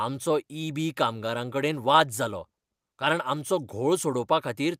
आमचो E. B. कामगारांकडेन वाद जालो, कारण आमचो घोळ सोडोवपाखातीर